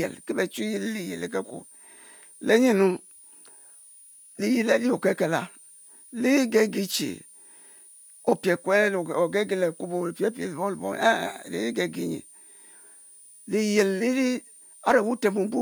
ke bechuye le liyel a'li leke-kut, le nyenu? liyel a'li okekelo ligege che, ogege le akubo opie pie lebong-lebong en en lige ge nyi, liyel li a're wutem obue